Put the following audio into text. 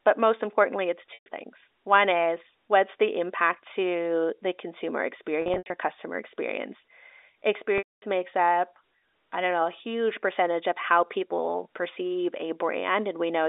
but most importantly, it's two things. One is what's the impact to the consumer experience or customer experience? Experience makes up, I don't know, a huge percentage of how people perceive a brand. And we know